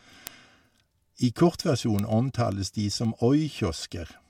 I kort versjon omtales de som oi-kiosker.